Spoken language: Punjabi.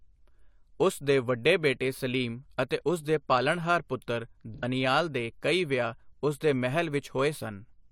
ਉਸ ਦੇ ਵੱਡੇ ਬੇਟੇ ਸਲੀਮ ਅਤੇ ਉਸ ਦੇ ਪਾਲਣਹਾਰ ਪੁੱਤਰ, ਦਾਨਿਆਲ ਦੇ ਕਈ ਵਿਆਹ ਉਸ ਦੇ ਮਹਿਲ ਵਿੱਚ ਹੋਏ ਸਨ।